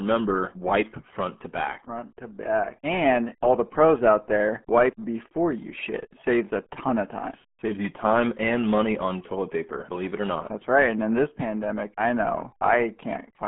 remember wipe front to back. Front to back. And all the pros out there, wipe before you shit. Saves a ton of time. Saves you time and money on toilet paper, believe it or not. That's right. And in this pandemic, I know I can't